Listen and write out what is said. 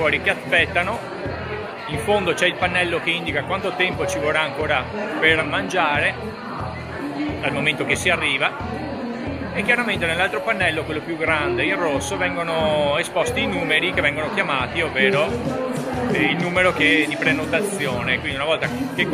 fuori che aspettano in fondo c'è il pannello che indica quanto tempo ci vorrà ancora per mangiare dal momento che si arriva e chiaramente nell'altro pannello, quello più grande, in rosso, vengono esposti i numeri che vengono chiamati, ovvero eh, il numero che, di prenotazione, quindi una volta che